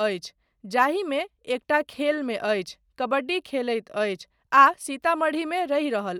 अछि जाहिमे एकटा खेलमे अछि, कबड्डी खेलैत अछि आ सीतामढ़ीमे रहि रहल